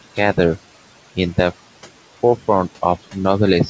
Cather in the forefront of novelists.